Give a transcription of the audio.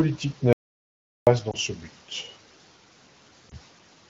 politique n'a place dans ce but.